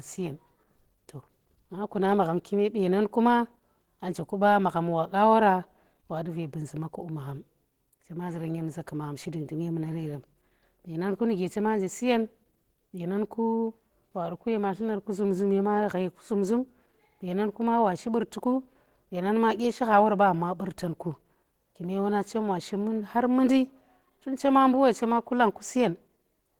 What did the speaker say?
su yen to nga kuna magham kume benan ku ma aa nje kuba magham wa qa wora wa du ve bun zuma ku bu magham, chema zuran nyem za ku magham shi dungndi memunar yerem benanku wadu ku yena tlumar zum zum yema ghai ku zum zum benan kuma washi burti ku, benan ma dye shi ha wor ba amma burtan ku, kume wona chem wa shi har mundi tun chema mbu woi chema kulang ku su yen